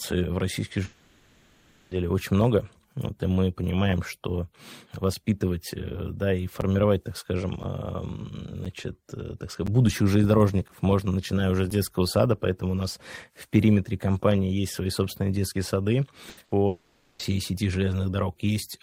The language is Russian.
в российских деле очень много. Вот, и мы понимаем, что воспитывать, э, да, и формировать, так скажем, э, значит, э, так сказать, будущих железнодорожников можно, начиная уже с детского сада, поэтому у нас в периметре компании есть свои собственные детские сады по всей сети железных дорог. Есть